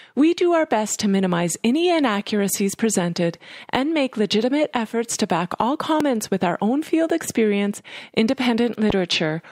We do our best to minimize any inaccuracies presented and make legitimate efforts to back all comments with our own field experience, independent literature,